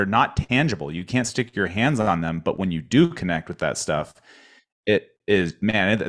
not tangible. You can't stick your hands on them, but when you do connect with that stuff, it is man,